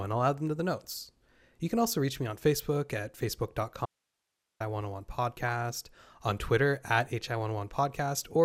and I'll add them to the notes. You can also reach me on Facebook at facebook.com hi101podcast, on Twitter at hi101podcast, or